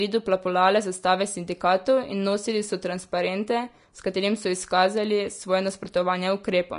Madridu plapolale zastave sindikatov in nosili so transparente, s katerimi so izkazali svoje nasprotovanje ukrepom.